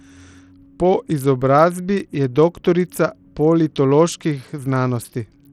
Po izobrazbi je doktorica politoloških znanosti.